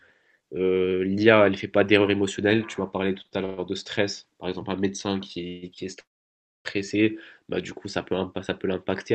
Euh, l'IA, elle fait pas d'erreur émotionnelle. Tu m'as parlé tout à l'heure de stress. Par exemple, un médecin qui est, qui est stressé, bah, du coup, ça peut, impa- ça peut l'impacter